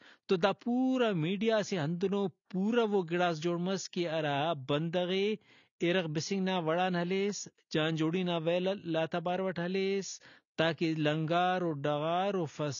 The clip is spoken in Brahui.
تو دا پورا میڈیا اسہ ہندنو پورواو گڑاس جوڑ مس کہ ہرا بندغے اِرغ بسنگ نا وڑان ہلیس جان جوڑی نا ویلااتا باروٹ ہلیس تا کہ لنگار ؤ ڈغار ؤ